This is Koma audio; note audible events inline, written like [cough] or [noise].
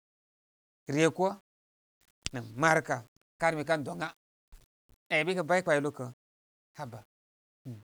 rye koo nə' maar kə' karmi kan dona. [unintelligible] kə' haba rim